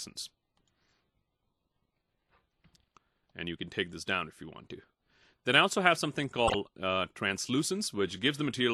And you can take this down if you want to. Then I also have something called uh, translucence, which gives the material